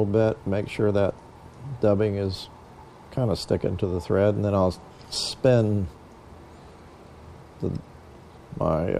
bit, make sure that dubbing is kind of stick into to the thread and then I'll spin the, my